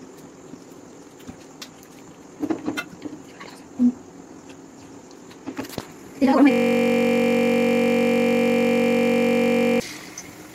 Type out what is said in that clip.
গরম হয়েছে